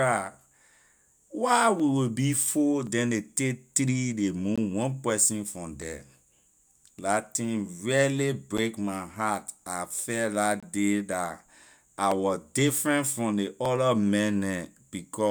cry why we will be four then ley take three ley move one person from the la thing really break my heart I fell la day dah I wor different from ley other man neh because